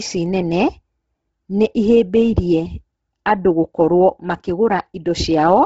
ici nene nĩ ihĩmbĩirie andũ gũkorwo makĩgũra ĩndo ciao